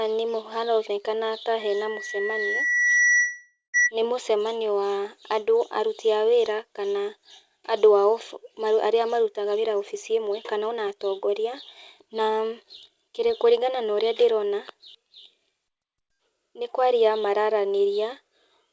haronekana ta hena mũcemanio, nĩmũcemanio wa andũ aruti a wĩra, kana andũ arĩa marutaga wĩra wabici ĩmwe, kana ona atongoria, na kĩ kũringana na ũrĩa ndĩrona, nĩkwaria mararanĩria,